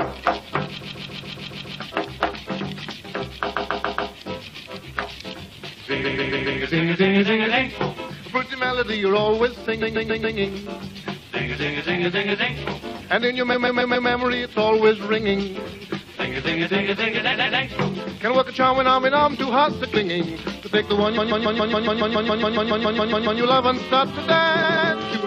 zing a zing a zing. a Pretty melody you're always singing. Zing a zing a zing. a a zing And in your memory it's always ringing. Zing a zing a zing. a a zing Can work a charm when arm in arm, two hearts are clinging. To pick the one you love and start to dance. You will